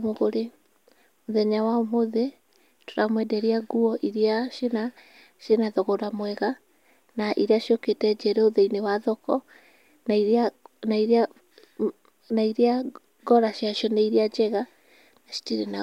mũgũri, mũthenya wa ũmũthĩ, tũramwenderia nguo iria cĩina cĩina thogora mwega, na iria ciũkĩte njerũ thĩinĩ wa thoko na iria na iria na iria ngora ciacio nĩ iria njega citirĩ na